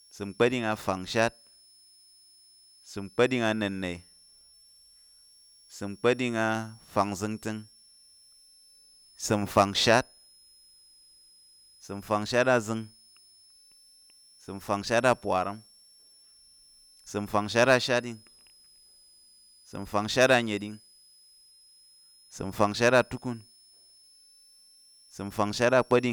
ìsəm kpa̱ɗing afangshat, ìsəm kpa̱ɗing anna̱ne, ìsəm kpa̱ɗing afangzəngtəng, ìsəm fangshat, ìsəm fangshat azəng, ìsəm fangshat aparəm, ìsəm fangshat ashatɗing, ìsəm fangshat annəɗing, ìsəm fangshat atukun, ìsəm fangshat akpa̱ɗing